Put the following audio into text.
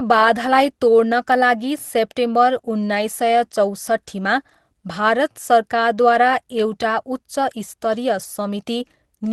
कार्यबाधालाई तोड्नका लागि सेप्टेम्बर उन्नाइस सय चौसट्ठीमा भारत सरकारद्वारा एउटा उच्च स्तरीय समिति